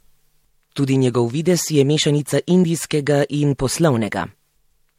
Tudi njegov videz je mešanica indijskega in poslovnega.